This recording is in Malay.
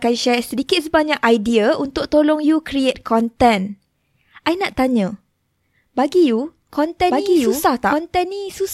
akan share sedikit sebanyak idea untuk tolong you create content. I nak tanya, bagi you, content ni susah tak?